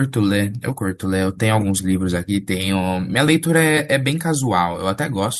curto ler, eu curto ler. Eu tenho alguns livros aqui, tenho. Minha leitura é, é bem casual. Eu até gosto